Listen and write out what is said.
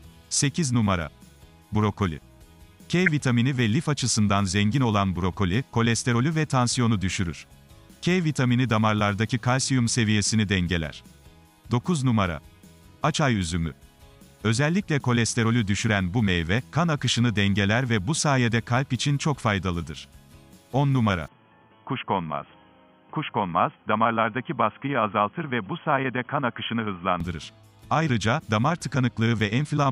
8 numara Brokoli K vitamini ve lif açısından zengin olan brokoli, kolesterolü ve tansiyonu düşürür. K vitamini damarlardaki kalsiyum seviyesini dengeler. 9 numara Açay üzümü Özellikle kolesterolü düşüren bu meyve, kan akışını dengeler ve bu sayede kalp için çok faydalıdır. 10 numara. Kuşkonmaz. Kuşkonmaz, damarlardaki baskıyı azaltır ve bu sayede kan akışını hızlandırır. Ayrıca, damar tıkanıklığı ve enflamasyona